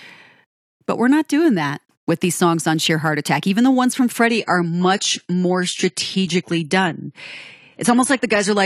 But we're not doing that with these songs on Sheer Heart Attack. Even the ones from Freddie are much more strategically done. It's almost like the guys are like,